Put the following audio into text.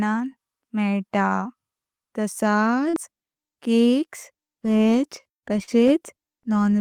मळ्ता। तसच केकस वेग तसहेच